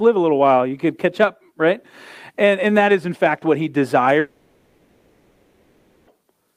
live a little while. You could catch up, right? And, and that is, in fact, what he desires.